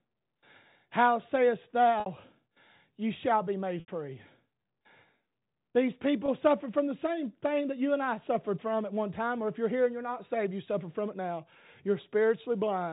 How sayest thou, you shall be made free? These people suffered from the same thing that you and I suffered from at one time, or if you're here and you're not saved, you suffer from it now. You're spiritually blind.